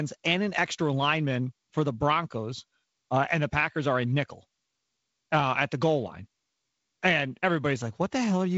and an extra lineman for the Broncos, uh, and the Packers are a nickel uh, at the goal line. And everybody's like, what the hell are you